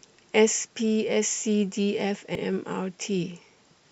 S P S C D F and M R T